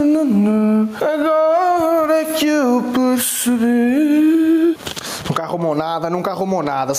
Agora é que eu percebi. Nunca arrumou nada, nunca arrumou nada.